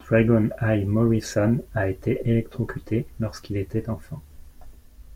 Dragon Eye Morrison a été électrocuté lorsqu'il était enfant.